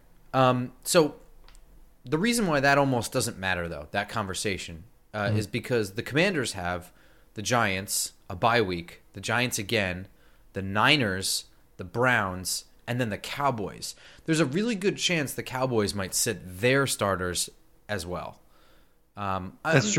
Um, so the reason why that almost doesn't matter though, that conversation, uh, mm-hmm. is because the Commanders have the Giants a bye week, the Giants again, the Niners, the Browns, and then the Cowboys. There's a really good chance the Cowboys might sit their starters as well. Um, That's I,